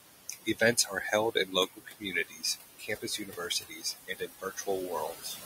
Events are held in local communities, campus universities and in virtual worlds.